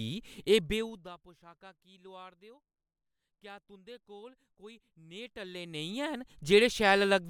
एह् बेहूदा पोशाकां की लोआऽ 'रदे ओ? क्या तुंʼदे कोल कोई नेहे टल्ले नेईं हैन जेह्ड़े शैल लगदे